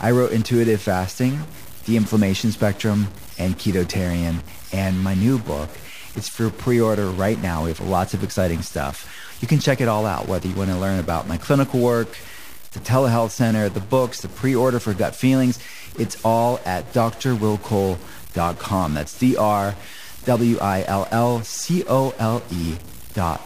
I wrote Intuitive Fasting, The Inflammation Spectrum, and Ketotarian, and my new book. It's for pre order right now. We have lots of exciting stuff. You can check it all out, whether you want to learn about my clinical work, the telehealth center, the books, the pre order for gut feelings. It's all at drwillcole.com. That's D R W I L L C O L E dot